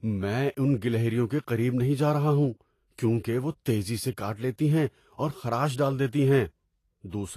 میں ان گلہریوں کے قریب نہیں جا رہا ہوں کیونکہ وہ تیزی سے کاٹ لیتی ہیں اور خراش ڈال دیتی ہیں۔ (دوسرا